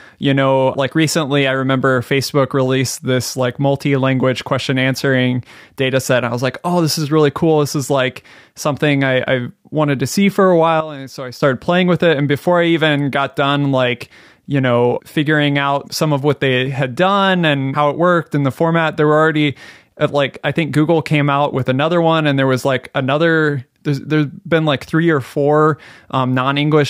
you know, like recently, I remember Facebook released this like multi language question answering data set. And I was like, oh, this is really cool. This is like something I, I wanted to see for a while. And so I started playing with it. And before I even got done, like, you know, figuring out some of what they had done and how it worked and the format. There were already of like I think Google came out with another one, and there was like another. There's, there's been like three or four um, non-English